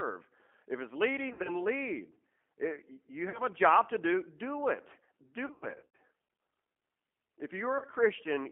If it's leading, then lead. It, eh, you have a job to do, do it. Do it. If you're Christian,